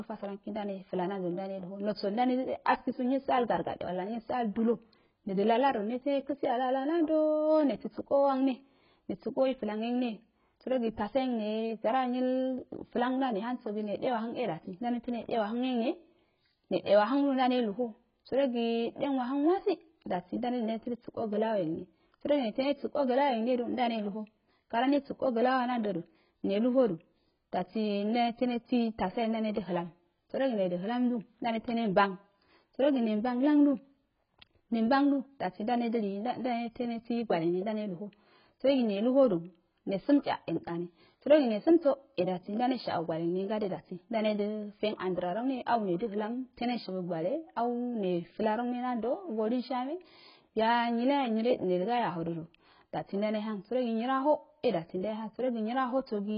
səranki nda nelfia ndanelu noso ndane dətsə nyil sane gadegade wala nyil saal dulo nedə lala neto nekuialala nando nesəsə o wangne nesəo wei uangne sərogi tanayengne goural nyil flanda ne hang sp e dasoginede wahang emgne nedde wahəng do ndane luhoo sərogi dewaləngal wabi dasi ndane ne səo glawong ne sərogi neto nasəo glawongnedo ndane luho gara neso glawon nadodo neluhoodu dasi ndane nete nesi lasa ye ndane dəhəlam sərog nedəhəlandu ndome to ne mbang sə rogi nembang laudi nembandu ndom dili ndane ndame tonesi gwalongne ndane duho sorogi neluhodu nesum tcha elnkani səroginesun so e dasi ndane shao gwalengne gada dasi ndane do jens andranrongne au nedəhəlam to neshibu gwale au neflarongne hando go lingahnen biya nyileyayahe nyiro yidəne igayo hudodo dasi ndane lang sərogi nyiro aho e busi ndane hang sərogi iyiro ahosogi